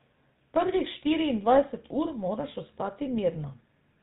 Prvih štiriindvajset ur moraš ostati mirna.